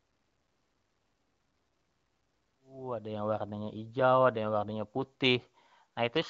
nah itu macam-macam, ado itu yang warno nyo biru, ado yang warno nyo hijau, ado yang warno nyo putih, nah itu